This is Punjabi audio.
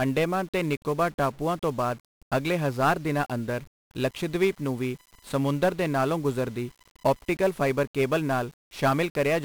ਅੰਡੇਮਾਨ ਤੇ ਨਿਕੋਬਾਰ ਟਾਪੂਆਂ ਤੋਂ ਬਾਅਦ ਅਗਲੇ ਹਜ਼ਾਰ ਦਿਨਾਂ ਅੰਦਰ, ਲਕਸ਼ਦ੍ਵੀਪ ਨੂੰ ਵੀ ਸਮੁੰਦਰ ਦੇ ਨਾਲੋਂ ਗੁਜਰਦੀ ਆਪਟੀਕਲ ਫ਼ਾਈਬਰ ਕੇਬਲ ਨਾਲ ਸ਼ਾਮਿਲ ਕਰਿਆ